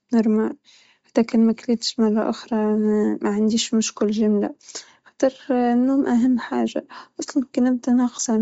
لكن القدرة